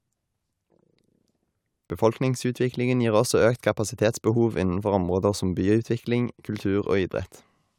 Befolkningsutviklingen gir også økt kapasitetsbehov innenfor områder som byutvikling, kultur og idrett.